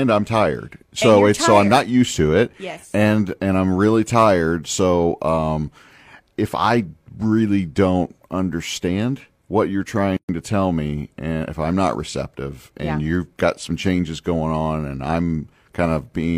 I'm tired. So it's, tired. so I'm not used to it. Yes. And, and I'm really tired. So, um, if I really don't understand what you're trying to tell me, and if I'm not receptive and yeah. you've got some changes going on and I'm kind of